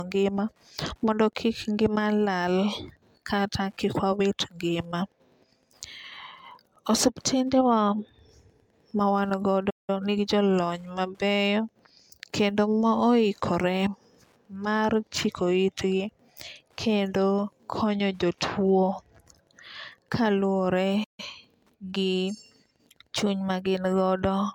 ngima mondo kik ngima lal kata kik wawit ngima .Osiptende wa ma wan godo nigi jolony mabeyo kendo ma oikore mar chiko itgi kendo konyo jotuo kaluwore gi chuny ma gin godo